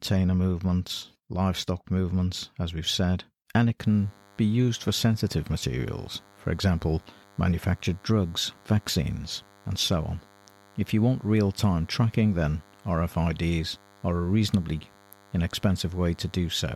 container movements, livestock movements, as we've said, and it can be used for sensitive materials, for example, manufactured drugs, vaccines, and so on. If you want real time tracking, then RFIDs are a reasonably inexpensive way to do so.